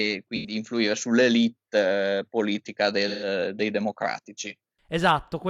e quindi influire sull'elite eh, politica del, dei democratici. Esatto,